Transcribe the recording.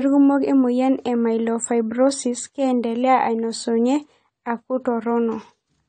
kumok ore emoyian e myelofibrosis kendelea ainosunye akutorono.